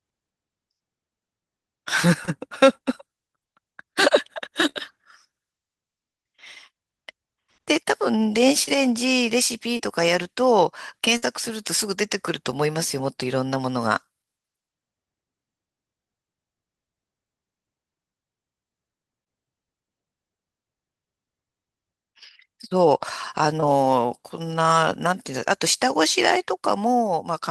で、多分、電子レンジレシピとかやると、検索するとすぐ出てくると思いますよ。もっといろんなものが。そう、あの、こんな、なんていうんだ、あと下ごしらえとかも、まあ簡